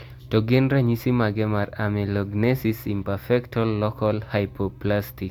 To gin ranyisi mage mar Amelogenesis imperfecta local hypoplastic?